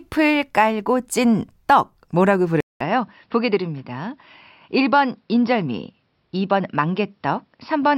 솔잎을 깔고 찐 떡. 뭐라고 부를까요? 보기 드립니다. 1번 인절미, 2번 망개떡, 3번